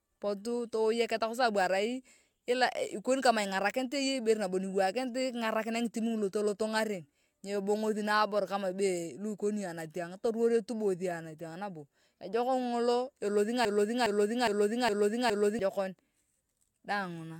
potu towayakela niajokoro kwa sababu ikoni kama ingarakinit ikoni kama eyei nabo ibere ningarakinit towayakete toloto ngaren nyebongothi nabo naabor kama lu ikoni anatiang toruwor etubothi anatiang nabo ejok ngoto elothi niajokon daang nguna.